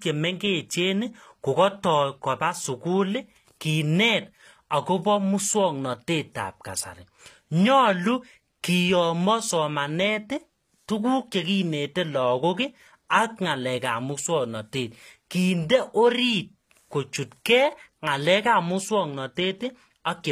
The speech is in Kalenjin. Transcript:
che mengechen kokato koba sugul, kinet agobo muswoknatetab kasari. Nyalu kuyomo somanet, tuguk chekinete lagok ak ngelekab muswoknatet. Kinde orit kochutke ngalekab muswoknatet ak